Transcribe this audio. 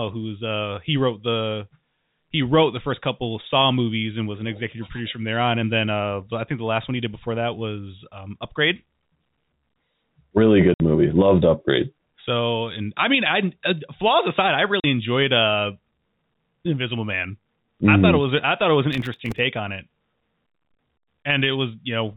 who's uh, he wrote the he wrote the first couple Saw movies and was an executive producer from there on. And then uh, I think the last one he did before that was um, Upgrade. Really good movie. Loved Upgrade. So and I mean, I uh, flaws aside, I really enjoyed uh, Invisible Man. Mm-hmm. I thought it mm-hmm. was I thought it was an interesting take on it, and it was you know